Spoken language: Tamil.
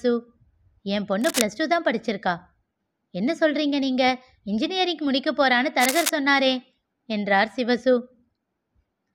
என் பொண்ணு ப்ளஸ் டூ தான் படிச்சிருக்கா என்ன சொல்கிறீங்க நீங்கள் இன்ஜினியரிங் முடிக்க போகிறான்னு தரகர் சொன்னாரே என்றார் சிவசு